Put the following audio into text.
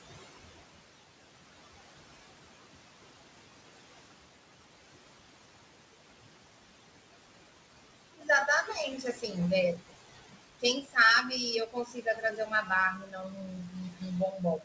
Exatamente, assim, né, quem sabe eu consiga trazer uma barra e não um um um bombom,